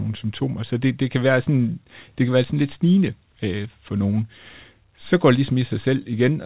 nogen symptomer, så det, det, kan, være sådan, det kan være sådan lidt snigende øh, for nogen så går det ligesom i sig selv igen,